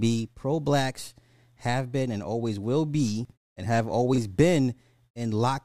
be, pro blacks have been and always will be and have always been in